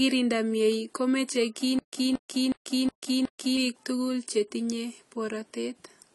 kekirinda mnyeni komeche ki bik tugul chetinye barotet.